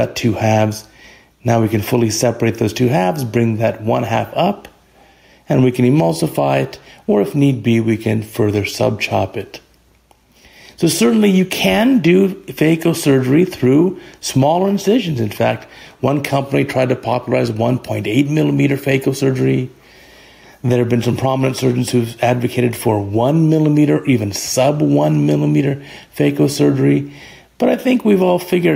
got two halves. Now we can fully separate those two halves, bring that one half up, and we can emulsify it, or if need be, we can further sub chop it. So, certainly, you can do surgery through smaller incisions. In fact, one company tried to popularize 1.8 millimeter surgery. There have been some prominent surgeons who've advocated for one millimeter, even sub one millimeter surgery. But I think we've all figured